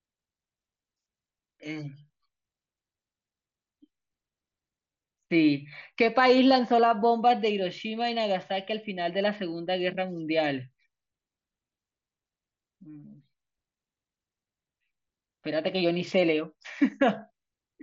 Eh, sí. ¿Qué país lanzó las bombas de Hiroshima y Nagasaki al final de la Segunda Guerra Mundial? Mm, Espérate que yo ni sé, Leo.